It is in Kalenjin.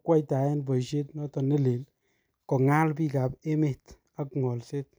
,kokwaitaen boishet noton nelel'kongal' bik ab emet, ak ngolset.